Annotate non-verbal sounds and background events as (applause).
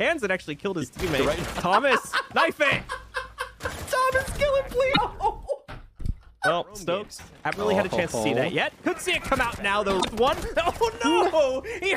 Kansan actually killed his (laughs) teammate. Thomas, (laughs) knife it! Thomas, kill him, please! No! Well, Stokes, haven't really had a chance to see that oh. yet. Could see it come out now, The with one. (laughs) Oh, no! (laughs) He